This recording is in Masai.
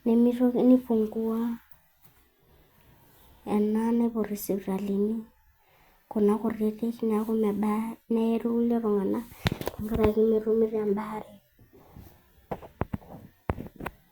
Nipungua ena naiputi isipitalini, kuna kutitik, neeku mebaa, neye kulie tung'anak, tenkaraki metumito ebaare.